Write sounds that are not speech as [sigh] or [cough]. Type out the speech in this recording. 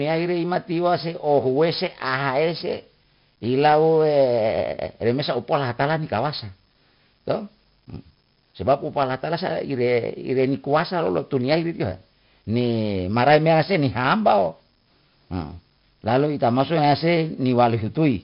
duniai re imati wase, ohuwese, ahaese, ilau [hesitation] remesa upua lahatala ni kawasa to? [hesitation] sebab upu lahatala ire ire ni kuasa lo lou duniyai re keu he, ni marai me anase um hambao [hesitation] lalu itamaso ne yanase ni waluhutui.